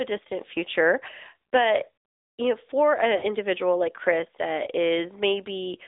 distant future. But, you know, for an individual like Kris that is maybe